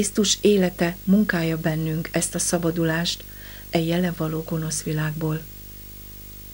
Krisztus élete munkája bennünk ezt a szabadulást e jelen való gonosz világból.